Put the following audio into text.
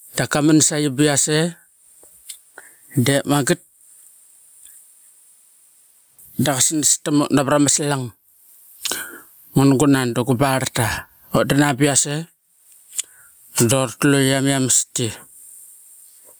dap kama saqi be yas ee dep manget daqa santamit naverama slang ngun gunan da gubarata utdan be yas ee doratluqi ama yamaski.